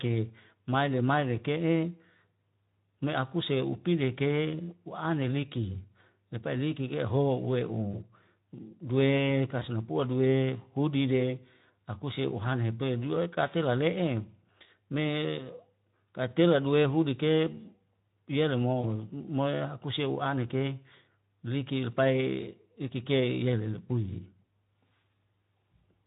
ke mai le mai leke'e me akuse u pili eke u'ane liki lepai liki e'o uhoa uwe'u duwe kas napual duwe hudi de akuse uhana hepe jue kate lale'e me katela duwe hudi ke yele mout moia akuse u'ane ke liki lepai iki ke yelol le pui